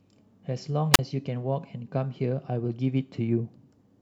as long as you can walk and come here I will give it to you